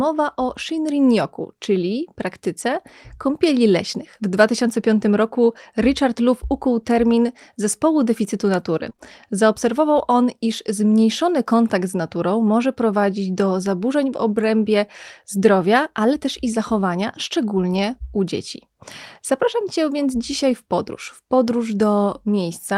mowa o Shinrin-yoku, czyli praktyce kąpieli leśnych. W 2005 roku Richard Louv ukuł termin zespołu deficytu natury. Zaobserwował on, iż zmniejszony kontakt z naturą może prowadzić do zaburzeń w obrębie zdrowia, ale też i zachowania, szczególnie u dzieci. Zapraszam Cię więc dzisiaj w podróż, w podróż do miejsca,